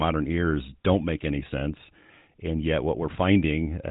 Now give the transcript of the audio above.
modern ears don't make any sense and yet what we're finding